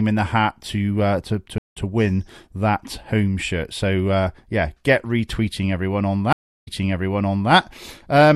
in the hat to uh, to, to to win that home shirt. So uh, yeah, get retweeting everyone on that. Um,